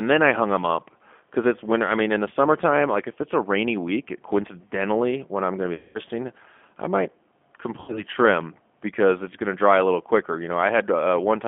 and then I hung them up because it's winter. I mean, in the summertime, like if it's a rainy week, it, coincidentally when I'm going to harvesting, I might completely trim because it's going to dry a little quicker. You know, I had uh, one